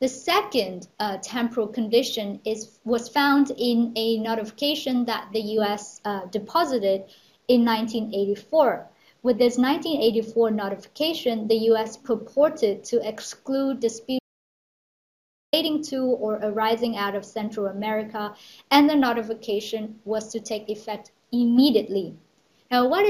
The second uh, temporal condition is was found in a notification that the U.S. Uh, deposited in 1984. With this 1984 notification, the U.S. purported to exclude disputes relating to or arising out of Central America, and the notification was to take effect immediately. Now, what